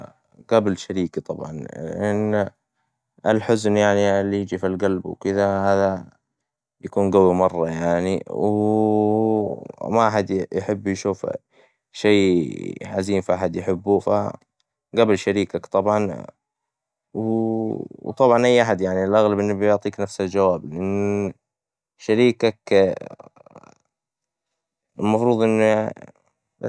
قبل شريكي طبعاً، لأن الحزن يعني إللي يجي في القلب وكدا، هذا يكون قوي مرة يعني، و ماحد يحب يشوف يعني شي حزين في حد يحبه، فقبل شريكك طبعاً، و طبعاً أي أحد الاغلب إنه بيعطيك نفس الجواب، لان شريكك المفروظ انه يع-